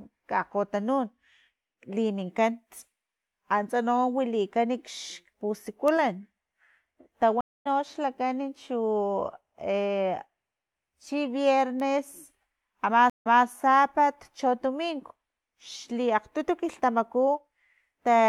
kakgotanun liminkan antsa no wilikan xpusikulan tawan nox lakan chu chi viernes ama sapat cho tumink, xli akgtutu kilhtamaku